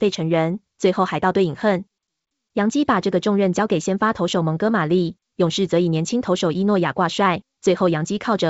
费城人，最后海盗队饮恨。杨基把这个重任交给先发投手蒙哥马利。勇士则以年轻投手伊诺亚挂帅，最后杨基靠着